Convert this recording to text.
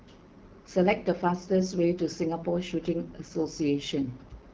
select the fastest way to Singapore Shooting Association